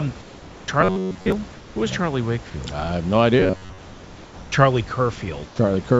Charlie Wakefield. Who was Charlie Wakefield? I have no idea. Charlie Kerfield. Charlie